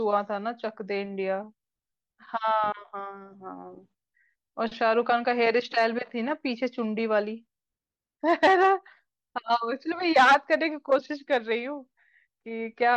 हुआ था ना चक दे इंडिया हाँ हाँ हाँ और शाहरुख खान का हेयर स्टाइल भी थी ना पीछे चुंडी वाली है ना? हाँ इसलिए मैं याद करने की कोशिश कर रही हूँ कि क्या